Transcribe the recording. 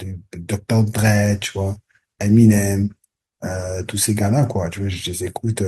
du Dr. Dre, tu vois. Eminem, euh, tous ces gars-là, quoi. Tu vois, je les écoute.